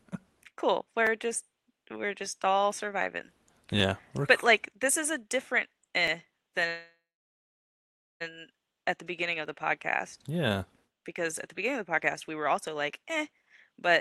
cool. We're just we're just all surviving. Yeah. but like this is a different eh than at the beginning of the podcast. Yeah. Because at the beginning of the podcast we were also like eh, but